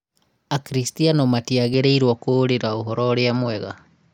Akrstiano matiagĩrĩĩrũo kũũrira ũhoro ũrĩa mwega